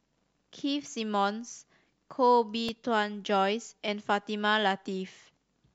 Keith Simmons Koh Bee Tuan Joyce and Fatimah Lateef